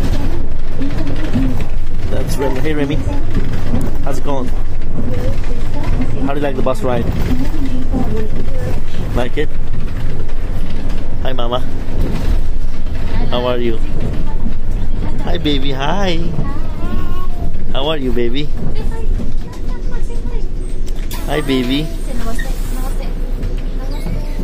That's Remy. Hey Remy, how's it going? How do you like the bus ride? Like it? Hi Mama. How are you? Hi, baby. Hi. How are you, baby? Hi, baby.